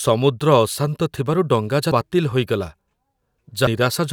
ସମୁଦ୍ର ଅଶାନ୍ତ ଥିବାରୁ ଡଙ୍ଗା ବାତିଲ ହୋଇଗଲା, ନିରାଶାଜନକ